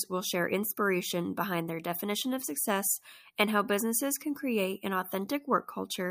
will share inspiration behind their definition of success and how businesses can create an authentic work culture